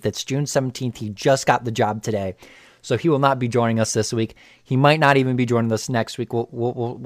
It's June 17th. He just got the job today. So, he will not be joining us this week. He might not even be joining us next week. We'll, we'll, we'll,